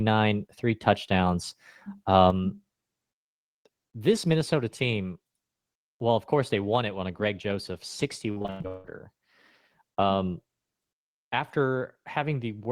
299, three touchdowns. Um, this Minnesota team, well, of course, they won it on a Greg Joseph 61 yarder. Um, after having the worst